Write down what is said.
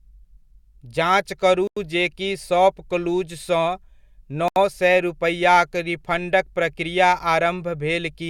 जाँच करू जे की शॉपक्लूजसँ नओ सए रुपैआक रिफण्डक प्रक्रिया आरम्भ भेल कि